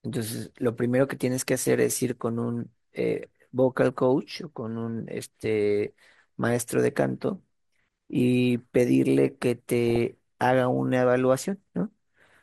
Entonces, lo primero que tienes que hacer es ir con un eh, vocal coach, o con un este, maestro de canto, y pedirle que te haga una evaluación, ¿no?